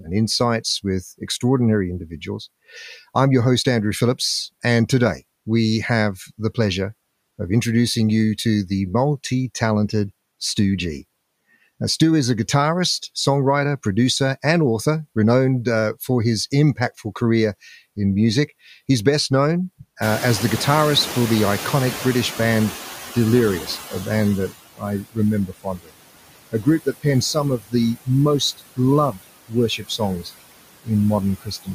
and insights with extraordinary individuals. I'm your host, Andrew Phillips, and today we have the pleasure of introducing you to the multi talented Stu G. Now, uh, Stu is a guitarist, songwriter, producer, and author, renowned uh, for his impactful career in music. He's best known uh, as the guitarist for the iconic British band Delirious, a band that I remember fondly. A group that penned some of the most loved worship songs in modern Christendom.